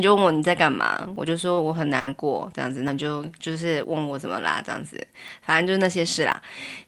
就问我你在干嘛，我就说我很难过这样子，那你就就是问我怎么啦这样子，反正就是那些事啦，